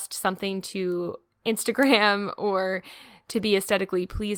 something to Instagram or to be aesthetically pleasing.